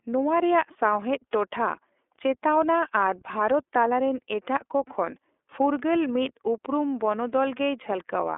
ᱱᱚᱣᱟ ᱨᱮᱭᱟᱜ ᱥᱟᱣᱦᱮᱫ ᱴᱚᱴᱷᱟ ᱪᱮᱛᱟᱣᱱᱟ ᱟᱨ ᱵᱷᱟᱨᱚᱛ ᱛᱟᱞᱟᱨᱮᱱ ᱮᱴᱟᱜ ᱠᱚ ᱠᱷᱚᱱ ᱯᱷᱩᱨᱜᱟᱹᱞ ᱢᱤᱫ ᱩᱯᱨᱩᱢ ᱵᱚᱱᱫᱚᱞ ᱜᱮᱭ ᱡᱷᱟᱞᱠᱟᱣᱟ